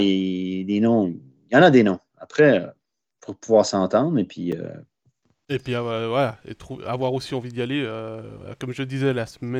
des noms, il y en a des noms. Après, pour pouvoir s'entendre, et puis et puis voilà, ah, et avoir aussi envie d'y aller. Euh, comme je disais la semaine